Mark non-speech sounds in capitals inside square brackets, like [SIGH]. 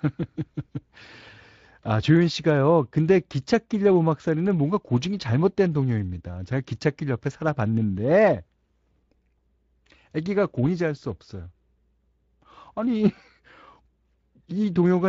[LAUGHS] 아, 조윤 씨가요. 근데 기찻길 옆음악살이는 뭔가 고증이 잘못된 동요입니다. 제가 기찻길 옆에 살아봤는데 아기가 곤이 잘 수 없어요. 아니 이 동요가